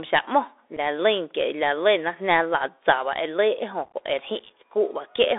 mý xaa’ ´mó lalynn kie’ la lɇ ná jná dsa ba lýn ejö kö’ kúu’ ba kie’ejö